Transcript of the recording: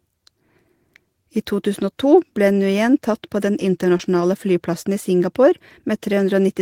I 2002 ble Nguyen tatt på den internasjonale flyplassen i Singapore med 396